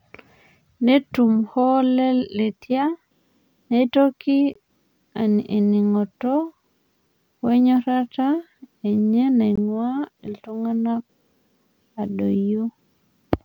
Netumo ooh Letia neitoki ening'oto woe nyorata eny naing'ua ilntung'anak adoyio.